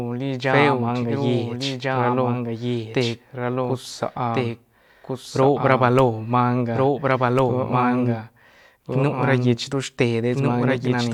feu chic ru lisha manga llech ra lo te cos brob ra balo manga nu ra llech